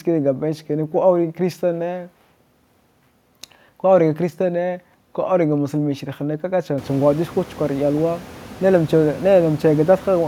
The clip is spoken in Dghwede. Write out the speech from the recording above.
gabɗai chkane ko auriga kristana ko auriga masalmisir hne kaga changwaɗ diskwa wadchakwar iyalwa nina mchaiga dadha